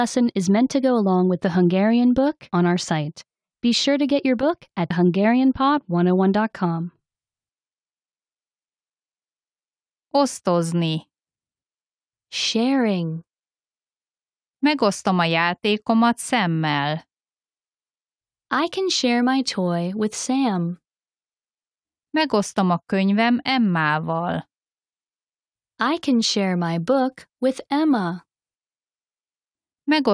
lesson is meant to go along with the Hungarian book on our site. Be sure to get your book at hungarianpod101.com. Osztozni Sharing Megosztom a játékomat Sammel. I can share my toy with Sam. Megosztom a könyvem Emmával. I can share my book with Emma. Megosztom